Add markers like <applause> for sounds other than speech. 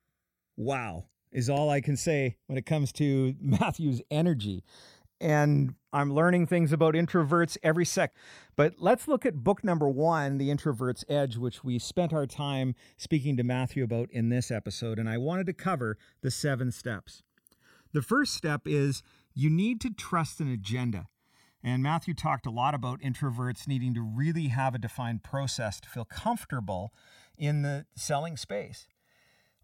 wow is all I can say when it comes to <laughs> Matthew's energy. And I'm learning things about introverts every sec. But let's look at book number one, The Introvert's Edge, which we spent our time speaking to Matthew about in this episode. And I wanted to cover the seven steps. The first step is you need to trust an agenda. And Matthew talked a lot about introverts needing to really have a defined process to feel comfortable in the selling space.